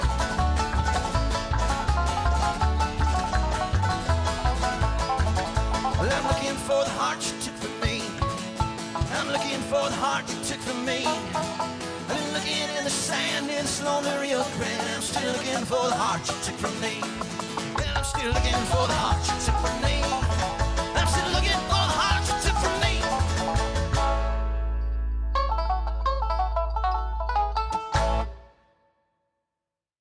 for the heart you took from me. I'm looking for the heart you took from me. I've been looking in the sand in this lonely Rio Grande. I'm still looking for the heart you took from me. and I'm still looking for the heart